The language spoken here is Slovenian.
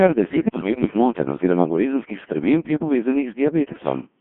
Kar deset pomembnih motenj oziroma bolezenskih sprememb je povezanih z diabetesom.